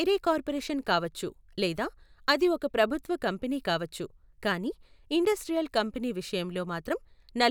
వేరే కార్పొరేషన్ కావచ్చు లేదా అది ఒక ప్రభుత్వ కంపెనీ కావచ్చు కానీ ఇండస్ట్రీయల్ కంపెనీ విషయంలో మాత్రం